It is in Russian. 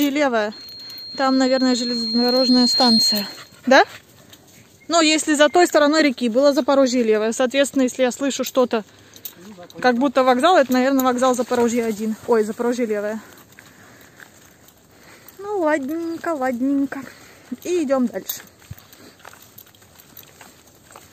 левое. Там, наверное, железнодорожная станция. Да? Но ну, если за той стороной реки было Запорожье левое, соответственно, если я слышу что-то, как будто вокзал, это, наверное, вокзал Запорожье один. Ой, Запорожье левое. Ну, ладненько, ладненько. И идем дальше.